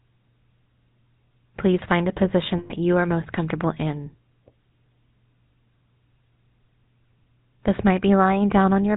Please find a position that you are most comfortable in. This might be lying down on your